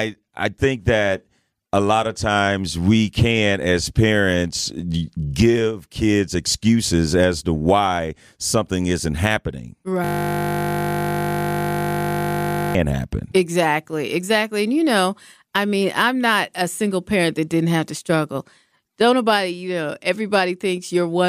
I think that a lot of times we can, as parents, give kids excuses as to why something isn't happening. Right. can happen. Exactly. Exactly. And, you know, I mean, I'm not a single parent that didn't have to struggle. Don't nobody, you know, everybody thinks you're one